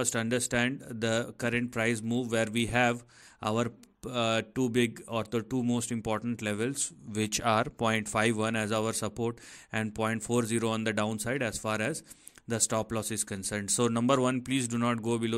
understand the current price move where we have our uh, two big or the two most important levels which are 0.51 as our support and 0.40 on the downside as far as the stop loss is concerned so number one please do not go below